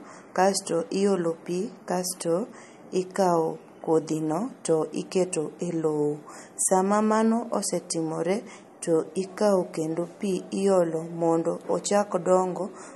kasto iolo pii kasto ikao kodhino to iketo e lowo. Sama mano osetimore to ikao kendo pii iolo mondo ochak dongo